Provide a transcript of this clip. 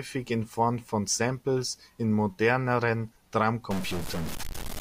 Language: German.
häufig in Form von Samples in moderneren Drumcomputern.